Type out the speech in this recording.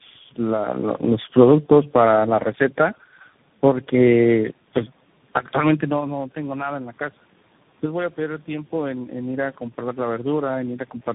la- la- los productos para la receta porque pues actualmente no, no tengo nada en la casa. Entonces voy a perder tiempo en, en ir a comprar la verdura, en ir a comprar